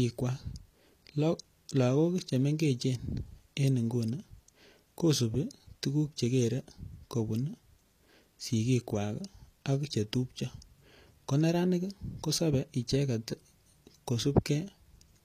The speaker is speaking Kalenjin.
sigikwak lagok Che mengechen en nguni kosubi tuguk Che kere kobun sigikwak ak Che tupcho ko neranik kosobe icheget kosubge